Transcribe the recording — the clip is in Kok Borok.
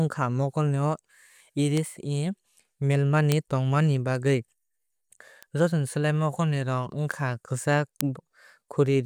wngkha mokol o iris ni melanin tongma bagwui. Joto ni slai mokol ni rong wngkha kwchak khoiri